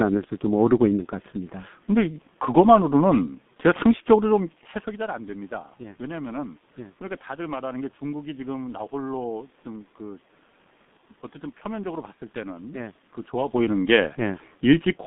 나면서 좀 오르고 있는 것 같습니다. 근데 그것만으로는 제가 상식적으로 좀 해석이 잘 안 됩니다. 예. 왜냐하면은 예. 그러니까 다들 말하는 게 중국이 지금 나홀로 좀그 어쨌든 표면적으로 봤을 때는 예. 그 좋아 보이는 게 예. 일찍